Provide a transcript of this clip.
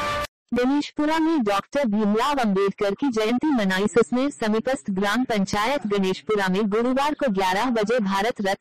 गणेशपुरा में डॉक्टर भीमराव अंबेडकर की जयंती मनाई सुसनेर समीपस्थ ग्राम पंचायत गणेशपुरा में गुरुवार को 11 बजे भारत रत्न